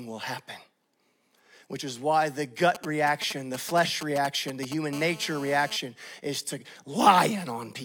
will happen. Which is why the gut reaction, the flesh reaction, the human nature reaction is to lie in on